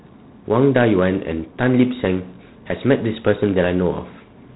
Wang Dayuan and Tan Lip Seng has Met This Person that I know of